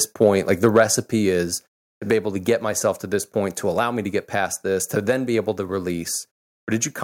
point? Like, the recipe is to be able to get myself to this point, to allow me to get past this, to then be able to release. Or did you